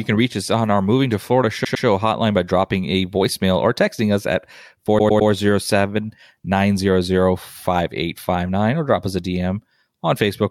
can reach us on our Moving to Florida Show hotline by dropping a voicemail or texting us at 407 900 5859 or drop us a DM on Facebook